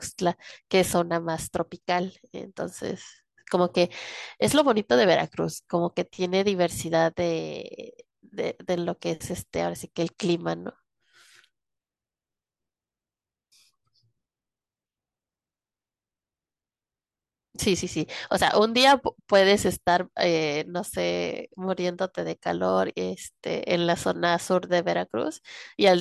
Tuxtla, que es zona más tropical, entonces como que es lo bonito de Veracruz, como que tiene diversidad de, de, de lo que es este, ahora sí que el clima, ¿no? Sí, sí, sí. O sea, un día pu- puedes estar, eh, no sé, muriéndote de calor, este, en la zona sur de Veracruz, y al